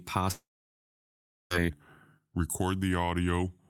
possible I record the audio,